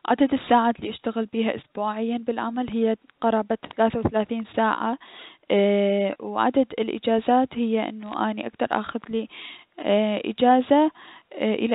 عدد الساعات الي اشتغل بيها اسبوعيا بالعمل هي بقرابة ثلاثة و ثلاثين ساعة و عدد الأجازات هي انو اني اكدر اخذلي اجازة الى